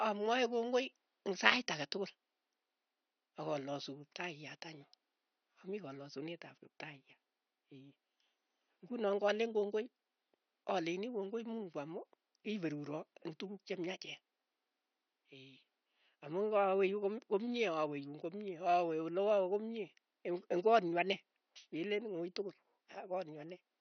amwae kongoi eng' sait ake tukul, ak alasu kiptaiyat ane, mi kalasuneet ap kiptayat. eeh, nguno ng'aleen kongoi aleini kongoi mungu amu kiperuro ing' tukuk che myachen, eee, amu kawe yu komie, awe yuun komie, awe ole kawe komie. eng'-eng' koot nyu anee, meleen koitukul, aa koot nyuu ane